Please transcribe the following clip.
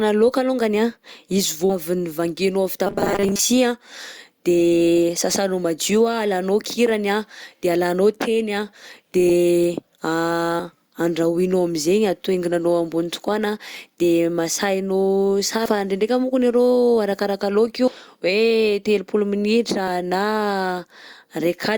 laoka alongany anh, izy avy nivangianao avy ta bazary igny si anh de sasanao madio anh, alanao kirany anh, de alanao tainy. _x000D_ De andrahoinao am'zaigny, atainginanao ambony tokoàna de masahinao sara fa ndraindraika monkony arô arakaraka laoka io, hoe telopolo minitra na raika